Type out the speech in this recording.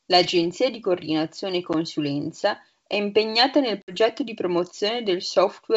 L'agenzia di coordinazione e consulenza è impegnata nel progetto di promozione del software